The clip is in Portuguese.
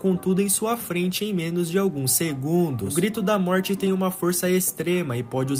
com tudo em sua frente em menos de alguns segundos. O Grito da Morte tem uma força extrema e pode